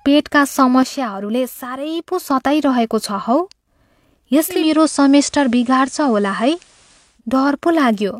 Petka समस्याहरूले साह्रै पो सताइरहेको छ हौ। यसले मेरो सेमेस्टर बिगार्छ होला है। डर पो लाग्यो।